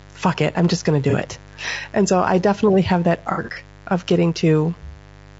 fuck it. I'm just gonna do it. And so I definitely have that arc of getting to